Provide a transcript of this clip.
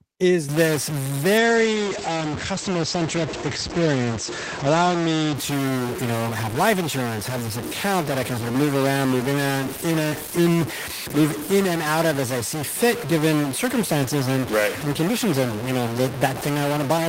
is this very um, customer centric experience allowing me to you know have life insurance have this account that i can sort of move around move in and in a, in move in and out of as I see fit, given circumstances and right. and conditions, and you know the, that thing I want to buy at the